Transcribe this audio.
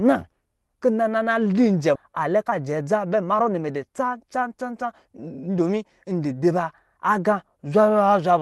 na kɔ na linjɛ ajɛ adza lak? Babɛ marɔ nimɛ doma ndu dɔ ba aga zwazwa